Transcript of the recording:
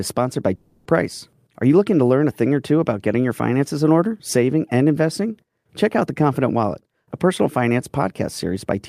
is sponsored by Price. Are you looking to learn a thing or two about getting your finances in order, saving, and investing? Check out The Confident Wallet, a personal finance podcast series by T.